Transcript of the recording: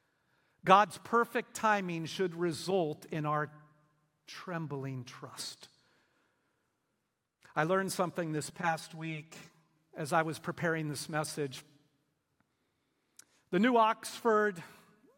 God's perfect timing should result in our trembling trust. I learned something this past week as I was preparing this message. The New Oxford